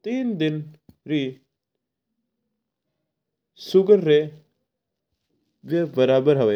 तीन दिन री शुगर री वा बराबर हूवा